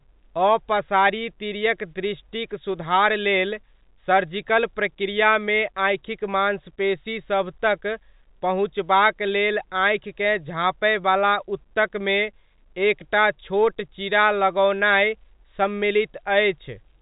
अपसारी तीर्यक दृष्टिक सुधार लेल सर्जिकल प्रक्रियामे आँखिक मांसपेशीसभ तक पहुँचबाक लेल आँखिकेँ झाँपयवला ऊतकमे एक टा छोट चीरा लगओनाइ सम्मिलित अछि।